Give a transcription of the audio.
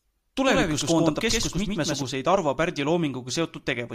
Tulevikus koondab keskus mitmesuguseid Arvo Pärdi loominguga seotud tegevusi,